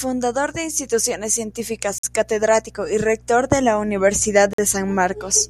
Fundador de instituciones científicas, catedrático y rector de la Universidad de San Marcos.